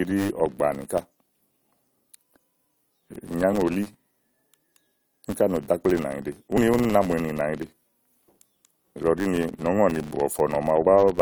elíɖí ɔ̀gbànì ká ìnyáŋòli úni ká no dò no ákple nànyiɖe. úni úni na mù ènì nànyiɖe nìlɔ ɖí ni nɔ̀ɔ́ŋɔ̀nì bɔ̀fɔ̀nɔ̀ màa búá